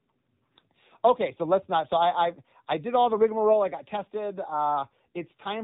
okay, so let's not. So I, I, I did all the rigmarole. I got tested. Uh, it's time